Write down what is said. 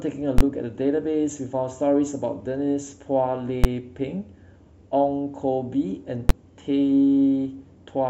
taking a look at the database we found stories about Denise Phua Lay Peng Ong Koh Bee and Tee Tua